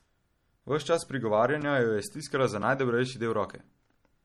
Ves čas prigovarjanja jo je stiskala za najdebelejši del roke.